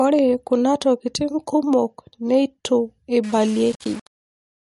Ore kunatokitin kumok netu eibalieki.